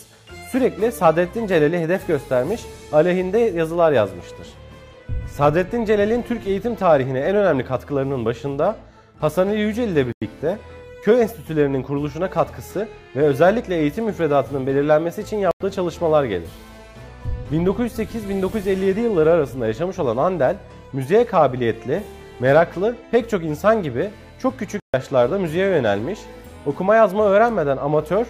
sürekli Sadrettin Celal'i hedef göstermiş, aleyhinde yazılar yazmıştır. Sadrettin Celal'in Türk eğitim tarihine en önemli katkılarının başında Hasan Ali Yücel ile birlikte köy enstitülerinin kuruluşuna katkısı ve özellikle eğitim müfredatının belirlenmesi için yaptığı çalışmalar gelir. 1908-1957 yılları arasında yaşamış olan Andel, müziğe kabiliyetli, meraklı, pek çok insan gibi çok küçük yaşlarda müziğe yönelmiş, okuma yazma öğrenmeden amatör,